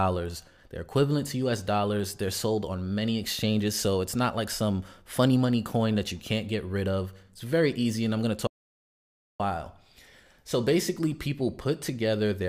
dollars. They're equivalent to US dollars. They're sold on many exchanges, so it's not like some funny money coin that you can't get rid of. It's very easy, and I'm gonna talk while. So basically, people put together their